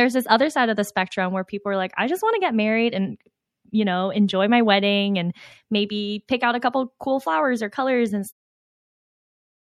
there's this other side of the spectrum where people are like, I just want to get married and you know, enjoy my wedding and maybe pick out a couple cool flowers or colors and stuff, but like I don't